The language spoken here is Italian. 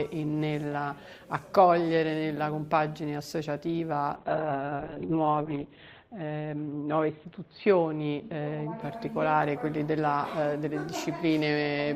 nell'accogliere nella compagine associativa eh, nuovi ehm, no, istituzioni, eh, in particolare quelle della, eh, delle discipline eh,